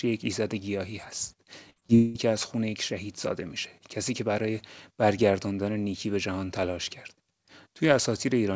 یک ایزد گیاهی هست گیاهی که از خون یک شهید زاده میشه کسی که برای برگرداندن نیکی به جهان تلاش کرد توی اساطیر ایرانی